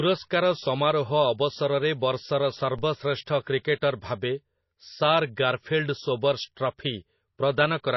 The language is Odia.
ପୁରସ୍କାର ସମାରୋହ ଅବସରରେ ବର୍ଷର ସର୍ବଶ୍ରେଷ୍ଠ କ୍ରିକେଟର୍ ଭାବେ 'ସାର୍ ଗାର୍ଫିଲ୍‌ଡ୍‌ ସୋବର୍ସ ଟ୍ରଫି' ପ୍ରଦାନ